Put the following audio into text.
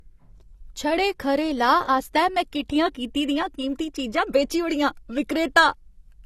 छड़े खरे लाह् आस्तै में किट्ठियां कीती दियां कीमती चीजां बेची ओड़ियां। विक्रेता